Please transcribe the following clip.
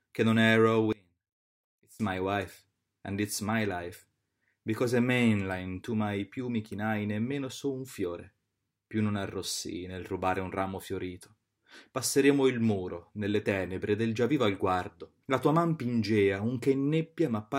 che non è Rowan it's my wife and it's my life because a mainline tu mai più mi chinai nemmeno su un fiore più non arrossì nel rubare un ramo fiorito passeremo il muro nelle tenebre del già vivo al guardo la tua man pingea un che in nebbia m'apparve